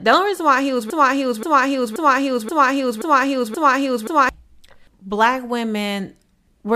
the only reason why he was really black women were